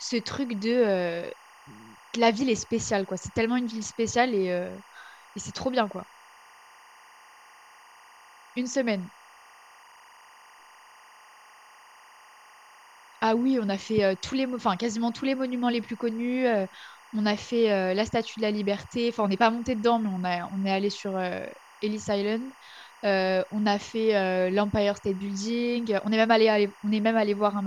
ce truc de euh, la ville est spéciale, quoi. C'est tellement une ville spéciale et, euh, et c'est trop bien, quoi. Une semaine. Ah oui, on a fait euh, tous les, mo- enfin quasiment tous les monuments les plus connus. euh, on a fait euh, la Statue de la Liberté. Enfin, on n'est pas monté dedans, mais on a, on est allé sur euh, Ellis Island. Euh, on a fait euh, l'Empire State Building. On est même allé, allé- on est même allé voir un